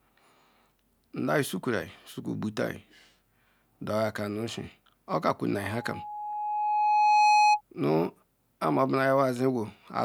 ndia sukura skabatai doayi aka nu nisi okakwe nai hakam oko na nu aje wa zegwa ado